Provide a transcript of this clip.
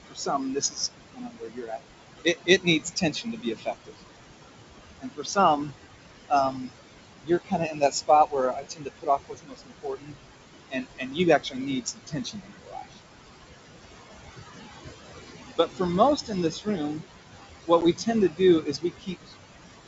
for some, this is kind of where you're at, it, it needs tension to be effective. And for some, um, you're kind of in that spot where I tend to put off what's most important, and, and you actually need some tension in your life. But for most in this room, what we tend to do is we keep